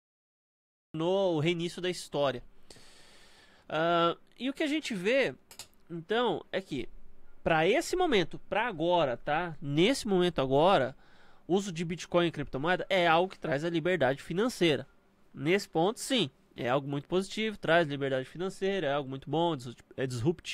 proporcionou o reinício da história. Uh, e o que a gente vê, então, é que para esse momento, para agora, tá? Nesse momento agora, uso de Bitcoin e criptomoeda é algo que traz a liberdade financeira. Nesse ponto, sim, é algo muito positivo, traz liberdade financeira, é algo muito bom, é disruptivo,